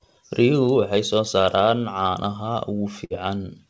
Riyuhu waxay soo saaraan caanaha ugu fiican.